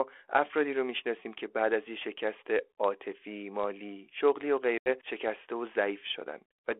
افرادی رو میشناسیم که بعد از یه شکست عاطفی، مالی، شغلی و غیره شکسته و ضعیف شدن و